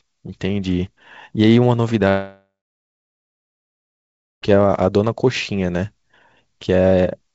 entendi. E aí uma novidade que é a, a Dona Coxinha, né? Que é